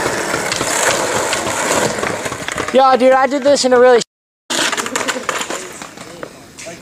dude, I did this in a really.